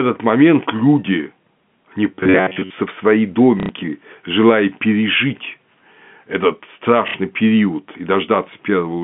этот момент люди не прячутся в свои домики, желая пережить этот страшный период и дождаться первого